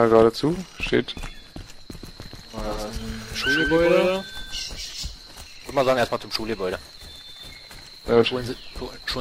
geradezu steht aus dem Schulgebäude. Ich würde mal sagen, erstmal zum Schulgebäude. Ja, äh, Schulen sind, Schulen